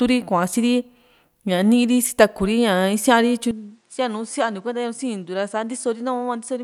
ri kua´si ri ñaa nii ri sitaku ri isiari tyu yanu siantiu kuenta sinintiu ra santiso ri nahua hua ntisori